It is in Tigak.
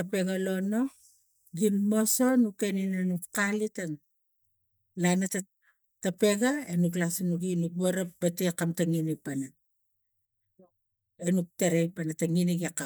pela long gi moso no kenina nuk kalitan lana pega enuk lasumugi nuk wara pete kam taninek pana enuk tere pana tam ere